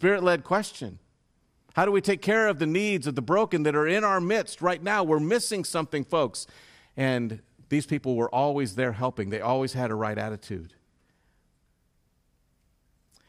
spirit led question. How do we take care of the needs of the broken that are in our midst right now? We're missing something, folks. And these people were always there helping, they always had a right attitude.